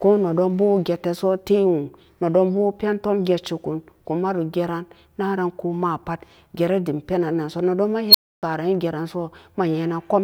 ko nedonbo gettoso tee nwun nedonbo pentom getcikun ku maro geran naran ko ma pat gera dim penan-nanso nedonma karan geranso ma-nyenam